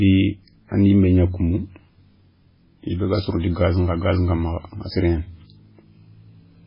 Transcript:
sonbi a na yinbé gna koumou i bé raga soréné ti gazi gamakha a siré gnani.